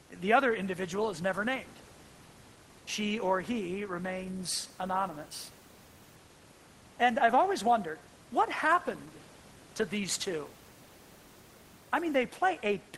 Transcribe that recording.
The other individual is never named. She or he remains anonymous. And I've always wondered what happened to these two? I mean, they play a